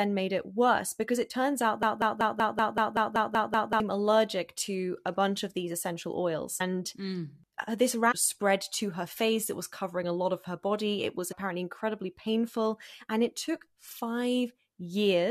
then made it worse because it turns out that allergic to a bunch of these essential oils. And mm. Uh, this rash spread to her face. It was covering a lot of her body. It was apparently incredibly painful. And it took five years